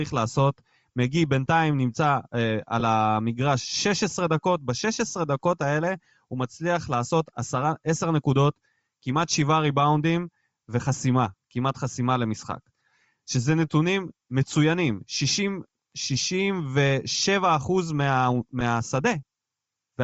לעשות. מגי בינתיים נמצא אה, על המגרש 16 דקות, ב-16 דקות האלה הוא מצליח לעשות 10, 10 נקודות, כמעט 7 ריבאונדים וחסימה, כמעט חסימה למשחק. שזה נתונים מצוינים, 60, 67 אחוז מה, מהשדה,